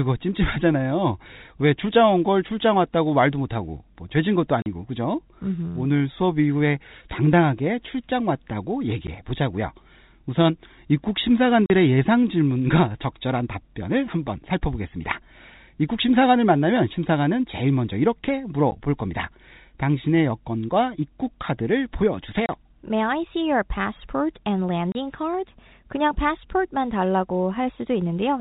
그거 찜찜하잖아요. 왜 출장 온 걸 출장 왔다고 말도 못하고 뭐 죄진 것도 아니고 그죠? 음흠. 오늘 수업 이후에 당당하게 출장 왔다고 얘기해 보자고요. 우선 입국 심사관들의 예상 질문과 적절한 답변을 한번 살펴보겠습니다. 입국 심사관을 만나면 심사관은 제일 먼저 이렇게 물어볼 겁니다. 당신의 여권과 입국 카드를 보여주세요. May I see your passport and landing card? 그냥 passport만 달라고 할 수도 있는데요.